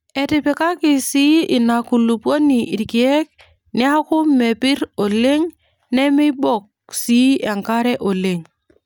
Etipikaki sii ina kulupuoni irkeek neeku mepirr oleng nemeibok sii enkare oleng.